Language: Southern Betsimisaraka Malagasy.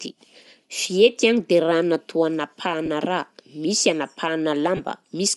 fihety a dia raha natao hanapahana raha, misy anapahana lamba, misy